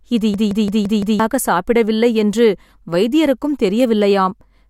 இது நாட்களாக சாப்பிடவில்லை என்று வைத்தியருக்கும் தெரியவில்லையாம்.